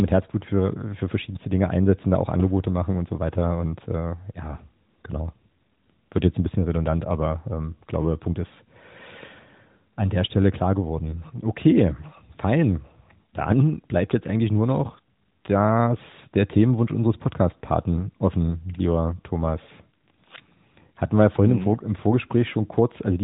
mit Herzblut für, für verschiedenste Dinge einsetzen, da auch Angebote machen und so weiter. Und äh, ja, genau. Wird jetzt ein bisschen redundant, aber ähm, glaube, Punkt ist an der Stelle klar geworden. Okay, Fein. Dann bleibt jetzt eigentlich nur noch das, der Themenwunsch unseres Podcast-Paten offen, lieber Thomas. Hatten wir ja vorhin im, hm. Vor im, Vorgespräch schon kurz, also